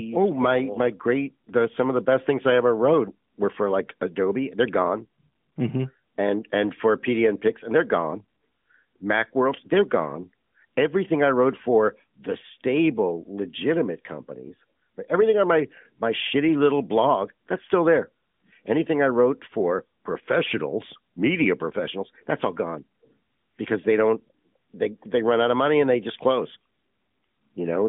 Oh, my, or, my great, the, some of the best things I ever wrote were for like Adobe. They're gone. Mm-hmm. And, and for PDN Pix and they're gone. Macworld, they're gone. Everything I wrote for the stable, legitimate companies, right? everything on my, my shitty little blog, that's still there. Anything I wrote for professionals, media professionals, that's all gone because they don't, they, they run out of money and they just close. You know,